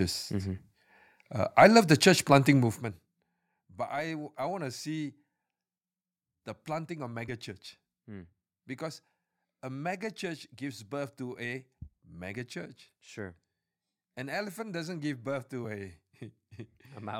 Mm-hmm. Uh, I love the church planting movement, but I I want to see the planting of mega church mm. because a mega church gives birth to a mega church. Sure. An elephant doesn't give birth to a a